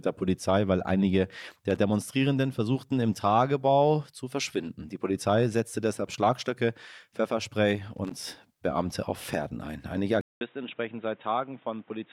der Polizei, weil einige der Demonstrierenden versuchten, im Tagebau zu verschwinden. Die Polizei setzte deshalb Schlagstöcke, Pfefferspray und Beamte auf Pferden ein. Einige Aktivistinnen sprechen seit Tagen von